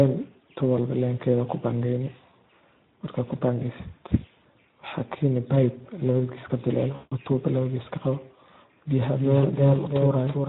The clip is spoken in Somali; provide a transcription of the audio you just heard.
Tu wala leen keeda ku bangaynay markaa ku bangay. Hakim bay 12 kiiska dulale utub 12 kiiska u biyaa meel dheer utuur ah.